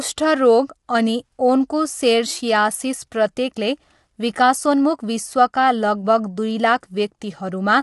कुष्ठरोग अनि ओन्कोसेर्सियासिस प्रत्येकले विकासोन्मुख विश्वका लगभग दुई लाख व्यक्तिहरूमा